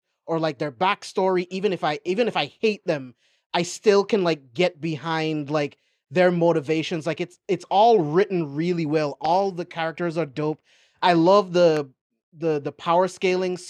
or like their backstory. Even if I even if I hate them, I still can like get behind like their motivations. Like it's it's all written really well. All the characters are dope. I love the the the power scaling so